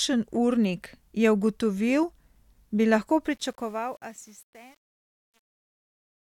urnik, je ugotovil, bi lahko pričakoval asistent, ki je komaj začel